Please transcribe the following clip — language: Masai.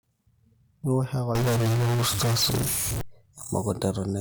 miwosh ake olchani lorkurto asioki emukunta eton